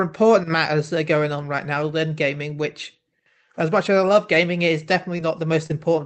important matters that are going on right now than gaming, which, as much as I love gaming, it is definitely not the most important